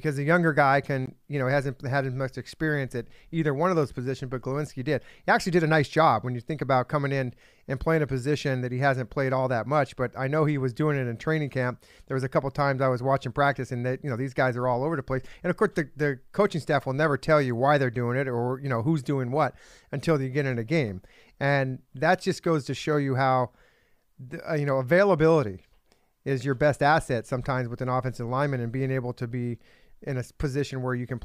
because the younger guy can, you know, hasn't had as much experience at either one of those positions, but Glowinski did. He actually did a nice job when you think about coming in and playing a position that he hasn't played all that much, but I know he was doing it in training camp. There was a couple times I was watching practice and that, you know, these guys are all over the place. And of course the, the coaching staff will never tell you why they're doing it or, you know, who's doing what until you get in a game. And that just goes to show you how, uh, you know, availability is your best asset sometimes with an offensive lineman and being able to be in a position where you can